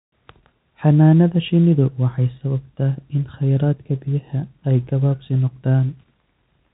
Xannaanada shinnidu waxay sababtaa in kheyraadka biyaha ay gabaabsi noqdaan.